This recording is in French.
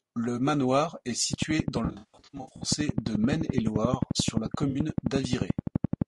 Le manoir est situé dans le département français de Maine-et-Loire, sur la commune d'Aviré.